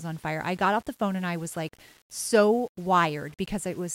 on fire. I got off the phone and I was like so wired because it was